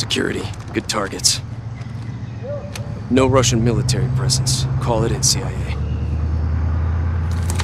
Security, good targets. No Russian military presence. Call it in, CIA.